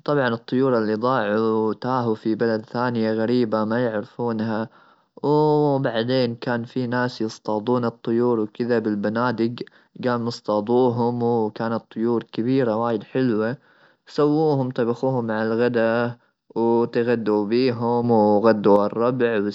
والمجوهرات والالماظ ,وكان بها الكثير من الاشياء الجميله واخذوها واستولوا عليها الناس ,وكان السفينه فيها شخصين انقذوهم عالجوهم من جروحهم وعاشوا